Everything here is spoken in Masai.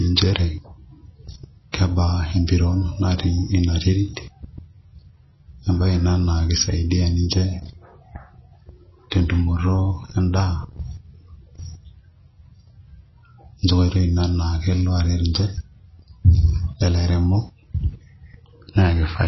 nchere kebaa empiron natii ina terit emabye ina naa kisaidia ninche tentumoto endaa enkoitoi ina naa kelo aret ninche lelo airemok neyaki